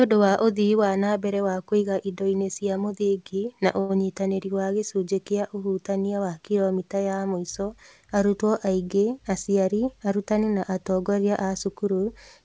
ũndũ wa ũthii wa na mbere wa kwĩiga indo-inĩ cia mũthingi na ũnyitanĩri wa gĩcunjĩ kĩa ũhutania wa kilomita ya mũico, arutwo aingĩ, aciari, arutani na atongoria a cukuru